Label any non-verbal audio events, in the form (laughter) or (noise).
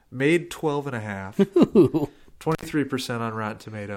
Made twelve and a half. (laughs) Twenty-three percent on Rotten Tomatoes,